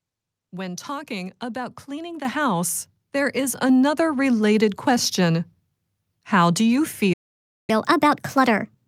When talking about cleaning the house, there is another related question. How do you feel about clutter?